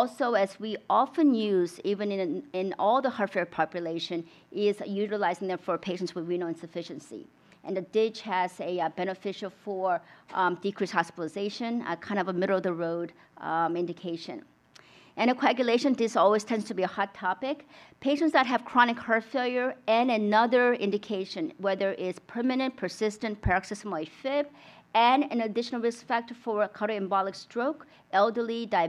Also, as we often use, even in, in all the heart failure population, is utilizing them for patients with renal insufficiency. And the ditch has a beneficial for um, decreased hospitalization, a kind of a middle of the road um, indication. Anticoagulation. coagulation always tends to be a hot topic. Patients that have chronic heart failure and another indication, whether it's permanent, persistent paroxysmal AFib, and an additional risk factor for cardioembolic stroke, elderly,